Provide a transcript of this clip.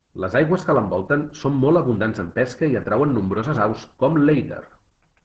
Les aigües que l'envolten són molt abundants en pesca i atreuen nombroses aus, com l'èider.